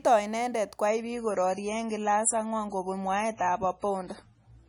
Kitoi inendet kwai bik korori eng class angwan kobun mwaet ab Apondi.